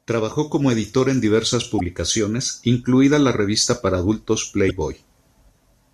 Trabajó como editor en diversas publicaciones, incluida la revista para adultos Playboy.